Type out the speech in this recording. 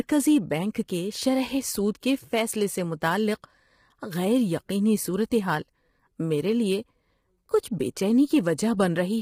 مرکزی بینک کے شرح سود کے فیصلے سے متعلق غیر یقینی صورتحال میرے لیے کچھ بے چینی کی وجہ بن رہی